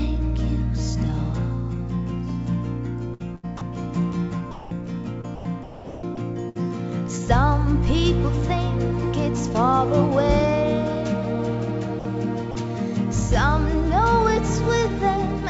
thank you, stars. Some people think it's far away.